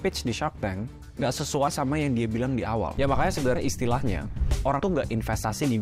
pitch di Shark Tank nggak sesuai sama yang dia bilang di awal. Ya makanya sebenarnya istilahnya, orang tuh nggak investasi di